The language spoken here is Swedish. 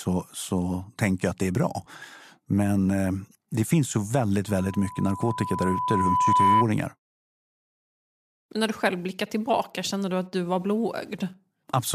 så, så tänker jag att det är bra. Men eh, det finns så väldigt, väldigt mycket narkotika där ute runt 23-åringar när du själv blickar tillbaka, känner du att du var blåögd?